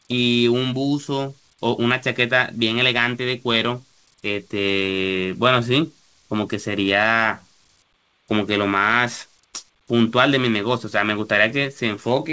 y un buzo o una chaqueta bien elegante de cuero, este, bueno, sí, como que sería como que lo más puntual de mi negocio. O sea, me gustaría que se enfoque